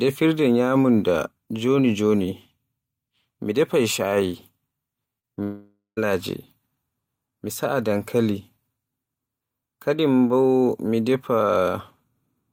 defirde nyamunda joni-joni ni defay chaay, mi laalaje, mi sa'ai dankali, Kadim bo mi defa